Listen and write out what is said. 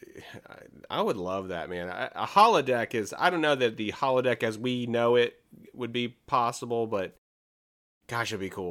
I would love that, man. A holodeck is, I don't know that the holodeck as we know it would be possible, but gosh, it'd be cool.